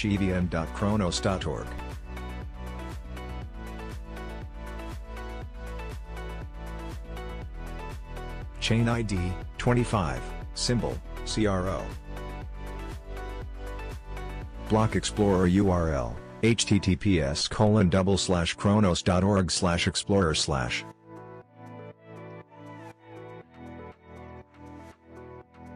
evm.cronos.org. Chain ID, 25, symbol, CRO. Block Explorer URL, https colon double slash cronos.org slash explorer slash.